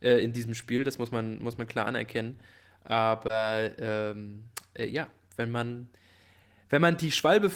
äh, in diesem Spiel. Das muss man, muss man klar anerkennen. Aber ähm, äh, ja, wenn man, wenn man die Schwalbe